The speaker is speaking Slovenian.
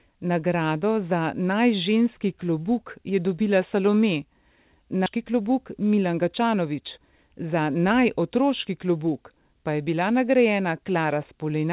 Nagrado za naj ženski klobuk je dobila Salome, klobuk Milan Gačanovič, za naj otroški klobuk pa je bila nagrajena Klara Spolenak,